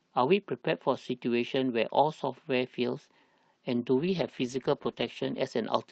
are we prepared for a situation where all software fails and do we have physical protection as an ultimate